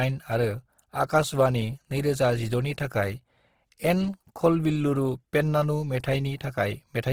आरो आकाशवाणी (2016) नि थाखाय "एन खलबिल्लुरु पेन्नानु" मेथाइनि थाखाइ मेथाइ